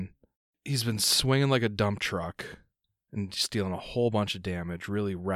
he's been swinging like a dump truck and stealing a whole bunch of damage, really wrecking